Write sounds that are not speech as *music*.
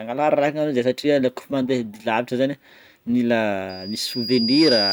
hoe *unintelligible* satria le kaofa mandeha dia lavitra zegny mila misy sovenira